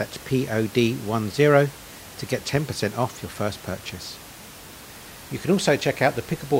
that's P O D 10, to get 10% off your first purchase. You can also check out the Pickleball